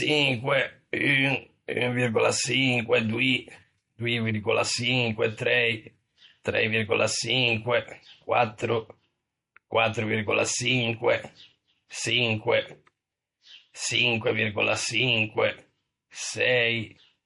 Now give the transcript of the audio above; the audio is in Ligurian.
çinque, un, un virgola çinque, doî, doî virgola çinque, trei, trei virgola çinque, quattro, quattro virgola çinque, çinque, çinque virgola çinque, sei,